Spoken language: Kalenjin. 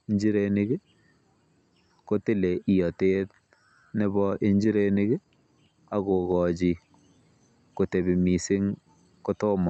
njirenik kotile iotet nebo njirenik akokochi kotebi mising kotomo